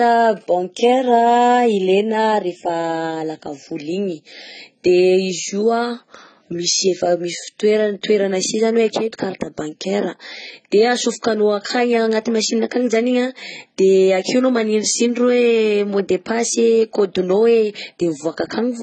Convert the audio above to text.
bancaire ilena rehefa alaka vola igny, de izy io an misy efa misy fitoerany toerana sy zany hoe aketo carte bancaire, de atsofokanao akagny agnaty machine akagny zany igny a de akeo anao manindritsindry hoe mot de passe e codenao e, de mivoaka akagny